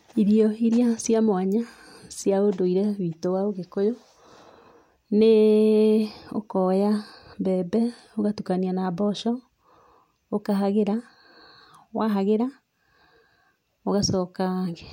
Irio iria cia mwanya cia ũndũire witũ wa ũgĩkũyũ, nĩ ũkoya mbembe ũgatukania na mboco ũkahagĩra, wahagĩra ũgacoka